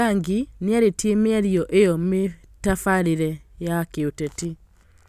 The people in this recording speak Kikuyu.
Mwangangi nĩaritie mĩario ĩyo mĩtabarĩre ya kĩũteti